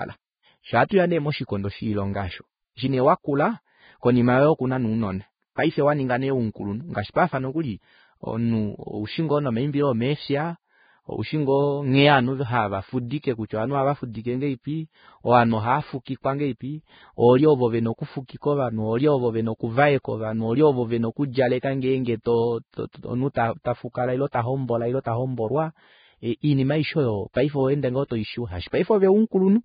fyee ohatuya nee moshikondo shoilonga aasho eshi nee wakula konima yoye okuna nee ounona paife waninga nee omukulunhu ngaashi paife nokuli omunhu oushingoo nomaimbilo omeefya oushi ngoo nghee ovanhu ohava fudike kutya ovanhu ohavafudike ngahelipi ovanhu ohaafukikwa ngahalipi oolye ovo vena okufukika ovanhu oolye oovo vena okuvaeka olye ovo vena okudjaleka ngenge omunhu tafukala ile tahombolwa oinima aishe oyo paife ohoonde ngoo toiishiiva shaashi paife oove omukulunhu